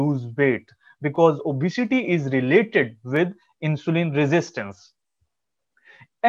lose weight because obesity is related with insulin resistance